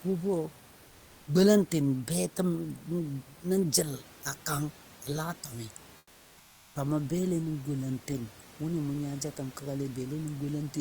ko bɔ golan tin betəm nə jel kang la twami. Twamɔ belle nən golantin wʊnɨ mou nya jatəm kəggalei, belle nən golantin